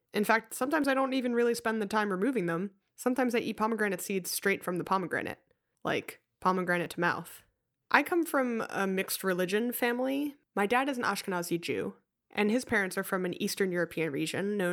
In fact, sometimes I don't even really spend the time removing them. Sometimes I eat pomegranate seeds straight from the pomegranate, like pomegranate to mouth. I come from a mixed religion family. My dad is an Ashkenazi Jew, and his parents are from an Eastern European region known